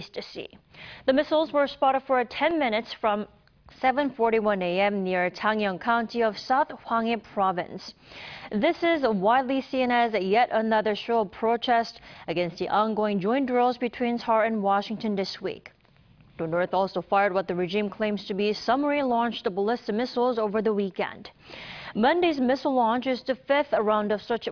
East Sea. The missiles were spotted for 10 minutes from 7:41 a.m. near Changyon County of South Hwanghae Province. This is widely seen as yet another show of protest against the ongoing joint drills between Seoul and Washington this week. The North also fired what the regime claims to be submarine launched ballistic missiles over the weekend. Monday's missile launch is the fifth round of such